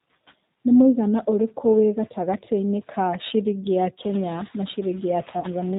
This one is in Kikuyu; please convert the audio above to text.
ni mũigana ũrĩkũ wĩ gatangatĩnĩ ka cĩrĩngĩ ya Kenya na cĩrĩngĩ ya Tanzania